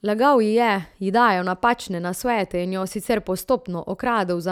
Lagal ji je, ji dajal napačne nasvete in jo, sicer postopno, okradel